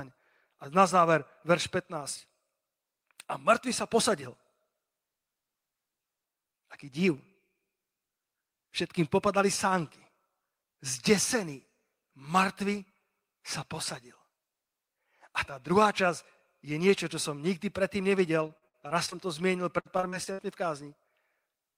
A na záver, verš 15. A mŕtvy sa posadil. Aký div. Všetkým popadali sánky. Zdesený, mŕtvy sa posadil. A tá druhá časť je niečo, čo som nikdy predtým nevidel. Raz som to zmienil pred pár mesiacmi v kázni.